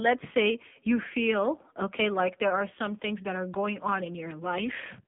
let's say you feel, okay, like there are some things that are going on in your life.